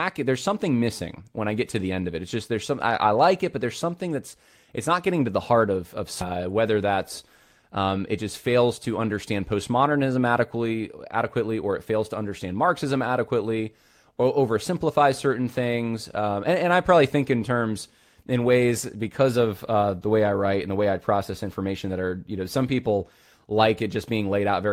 lacking. There's something missing when I get to the end of it. It's just there's some. I, I like it, but there's something that's it's not getting to the heart of of Uh, whether that's um, it just fails to understand postmodernism adequately, adequately, or it fails to understand Marxism adequately, or oversimplifies certain things. Um, and, and, I probably think in terms, in ways, because of uh, the way I write and the way I process information that are, you know, some people like it just being laid out very